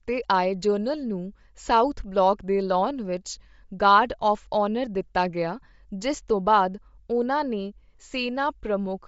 ਉੱਤੇ ਆਏ ਜਨਰਲ ਨੂੰ ਸਾਊਥ ਬਲਾਕ ਦੇ ਲਾਅਨ ਵਿੱਚ ਗਾਰਡ ਆਫ਼ ਔਨਰ ਦਿੱਤਾ ਗਿਆ, ਜਿਸ ਤੋਂ ਬਾਅਦ ਉਨ੍ਹਾਂ ਨੇ ਸੈਨਾ ਪ੍ਰਮੁ੍ੱਖ